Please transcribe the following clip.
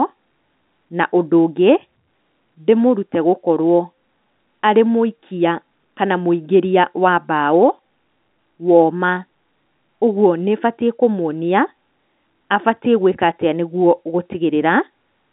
na ũndũ ũngĩ, ndĩmũrute gũkorwo arĩ mũikia kana mũingĩria wa mbao, woma, ũguo nĩ batiĩ kũmuonia abatiĩ gwĩka atĩa nĩguo gũtigĩrĩra,